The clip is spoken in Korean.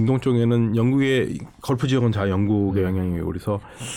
중동 쪽에는 영국의 걸프 지역은 다 영국의 네. 영향이에요. 그래서